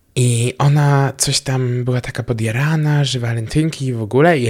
I ona coś tam była taka podjarana, że walentynki i w ogóle. I